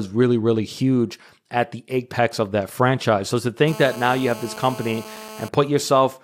really, really huge at the apex of that franchise. So to think that now you have this company and put yourself